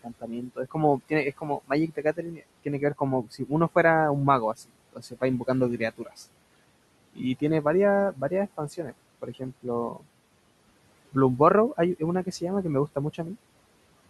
encantamientos. Es como, tiene, es como Magic the Gathering eh, tiene que ver como si uno fuera un mago así. Entonces va invocando criaturas. Y tiene varias, varias expansiones. Por ejemplo, Bloomburrow hay una que se llama que me gusta mucho a mí,